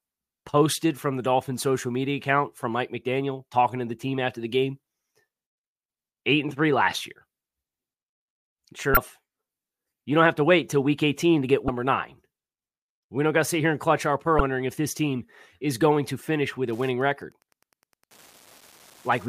posted from the Dolphins social media account from Mike McDaniel talking to the team after the game. Eight and three last year. Sure enough, you don't have to wait till week 18 to get number nine. We don't got to sit here and clutch our pearls wondering if this team is going to finish with a winning record like we